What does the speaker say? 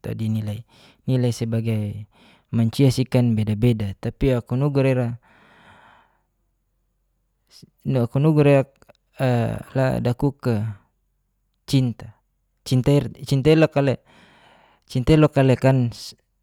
tu di nilai sebagai mancia sikan beda-beda tapia aku nugu ra ira kunugu ra ira a la dakuk e cinta. cinta ira cinta iloka le cinta iloka lekan